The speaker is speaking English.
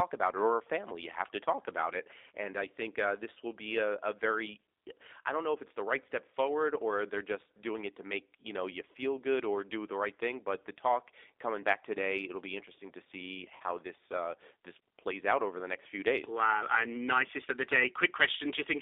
talk about it, or a family, you have to talk about it. And I think uh, this will be a, a very I don't know if it's the right step forward or they're just doing it to make you know you feel good or do the right thing. But the talk coming back today, it'll be interesting to see how this uh, this plays out over the next few days. Wow! And nicest of the day, quick question: Do you think